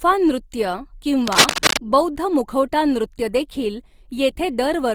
नृत्य किंवा बौद्ध मुखवटा नृत्य देखील येथे दरवर्षी